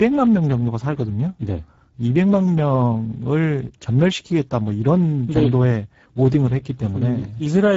200만 명 정도가 살거든요. 네. 200만 명을 전멸시키겠다 뭐 이런 네. 정도의 워딩을 했기 때문에 그 이스라엘이